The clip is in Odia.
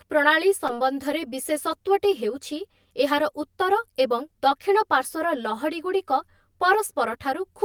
ପ୍ରଣାଳୀ ସମ୍ବନ୍ଧରେ ବିଶେଷତ୍ୱଟି ହେଉଛି, ଏହାର ଉତ୍ତର ଏବଂ ଦକ୍ଷିଣ ପାର୍ଶ୍ୱର ଲହଡ଼ିଗୁଡ଼ିକ ପରସ୍ପରଠାରୁ